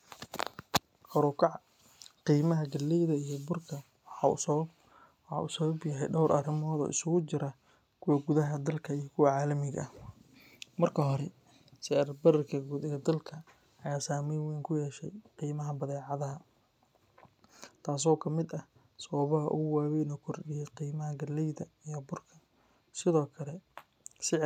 Kor u kaca qimaha galeyda iyo burka waxa uu sabab u yahay dhowr arrimood oo isugu jira kuwa gudaha dalka iyo kuwa caalamiga ah. Marka hore, sicir-bararka guud ee dalka ayaa saameyn weyn ku yeeshay qiimaha badeecadaha, taasoo ka mid ah sababaha ugu waaweyn ee kordhiyey qiimaha galeyda iyo burka. Sidoo kale, sicirka